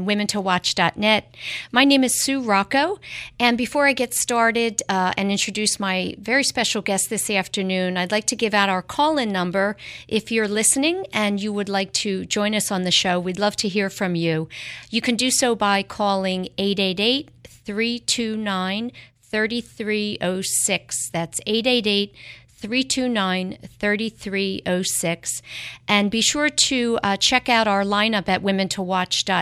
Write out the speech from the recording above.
WomenToWatch.net. My name is Sue Rocco, and before I get started uh, and introduce my very special guest this afternoon, I'd like to give out our call in number. If you're listening and you would like to join us on the show, we'd love to hear from you. You can do so by calling 888 329 3306. That's 888- 329 3306. And be sure to uh, check out our lineup at womentowatch.net.